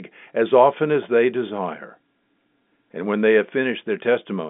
as often as they desire. And when they have finished their testimony,